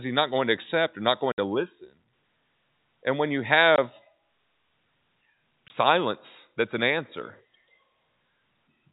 he's not going to accept or not going to listen. And when you have silence that's an answer,